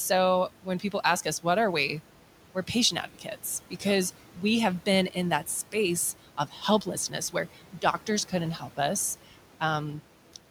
so when people ask us what are we? We're patient advocates because yeah. we have been in that space of helplessness where doctors couldn't help us. Um,